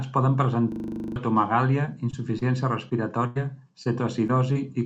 poden presentar hepatomegàlia, insuficiència respiratòria, cetoacidosi i